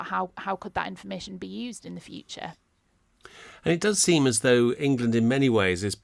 how, how could that information be used in the future. And it does seem as though England, in many ways, is